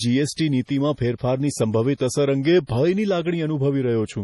GST. નીતિમાં ફેરફારની સંભવિત અસર અંગે ભયની લાગણી અનુભવી રહ્યો છું.